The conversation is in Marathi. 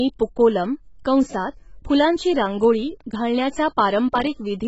पूकोलम कंसात फुलांची रांगोळी घालण्याचा पारंपरिक विधी